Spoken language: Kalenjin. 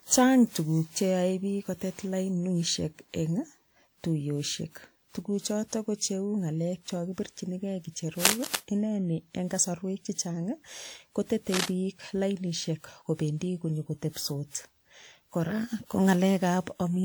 Chang tukuk chekonyei piik kotet lainishek eng tuyoshek tukuchotok ko cheu ngalek cho kibirchinigei kicherok ineni eng kosorwek chechang kotetei piik lainishek kobendi konyikotebitos kora ko ngalek ab